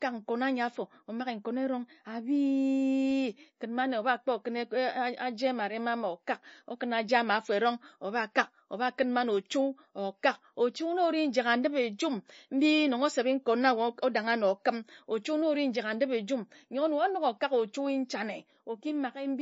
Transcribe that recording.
okak nkon anyi afor omage nkon erong abi. kin man oba kpor okun aje maa orem anor okak okak aje ama afor erong obakak abakun man ochu okak ochu nor ore njek a ndip ejum mbi nong osepi nkon mbi odang anor okim ochu nor ore njek a ndip ejum nyi wae onok okaka ochui nchane oki ma ge mbi